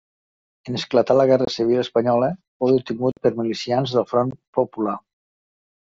En esclatar la Guerra Civil espanyola fou detingut per milicians del Front Popular.